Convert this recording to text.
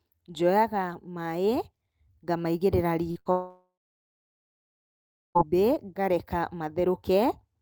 njoyaga maĩ ngamaigĩrĩra riko, cumbĩ ngareka matherũke.